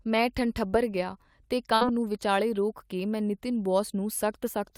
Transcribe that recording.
ਮੈਂ ਠੰਠਬਰ ਗਿਆ, ਤੇ ਕੰਮ ਨੂੰ ਵਿਚਾਲੇ ਰੋਕ ਕੇ ਮੈਂ ਨਿਤਿਨ ਬੋਸ ਨੂੰ ਸਖਤ ਸਖਤ